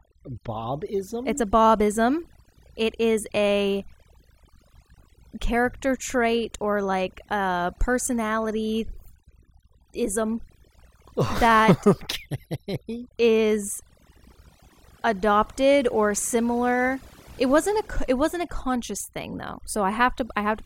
Bobism? It's a Bobism. It is a character trait or like a personality ism that okay. is adopted or similar. It wasn't a it wasn't a conscious thing though. So I have to I have to